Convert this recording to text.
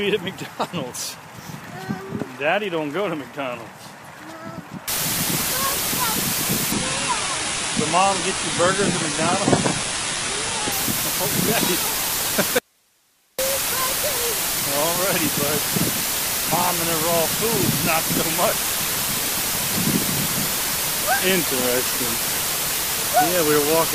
eat at McDonald's? Um, Daddy don't go to McDonald's. No. so mom get you burgers at McDonald's? Yeah. Okay. Yes. Me burgers. Alrighty, bud. Mom and her raw food, not so much. What? Interesting. What? Yeah, we were walking